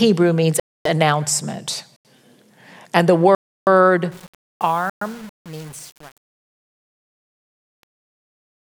Hebrew means announcement, and the word arm means strength. So, who has believed our announcement?